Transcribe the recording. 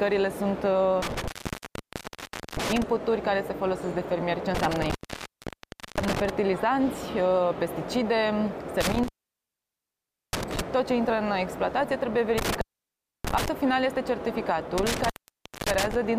sunt uh, inputuri care se folosesc de fermieri. Ce fertilizanți, uh, pesticide, tot ce intră în exploatație trebuie verificat Actul final este certificatul dintr-o